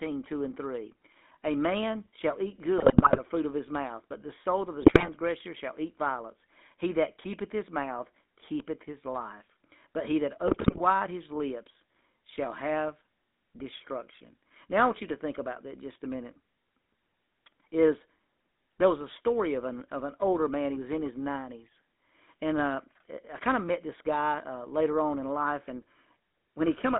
2 and 3. A man shall eat good by the fruit of his mouth, but the soul of the transgressor shall eat violence. He that keepeth his mouth keepeth his life but he that opened wide his lips shall have destruction. Now I want you to think about that just a minute. Is there was a story of an of an older man. He was in his nineties, and uh, I kind of met this guy uh, later on in life. And when he come